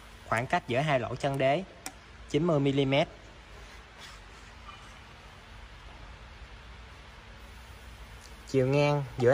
khoảng cách giữa hai lỗ chân đế 90mm chiều ngang giữa